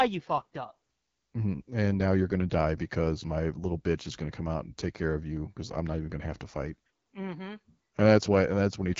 you fucked up. Mm-hmm. And now you're going to die because my little bitch is going to come out and take care of you because I'm not even going to have to fight. Mm-hmm. And that's why. And that's when he